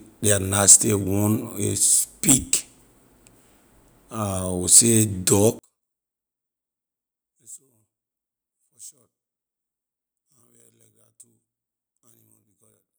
they are nasty one is pig I will say duck and so on for short I na really like la two animal because